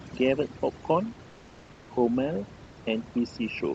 Garrett Popcorn Hormel and P C Show